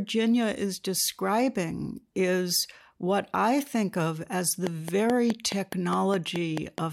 Virginia is describing is what I think of as the very technology of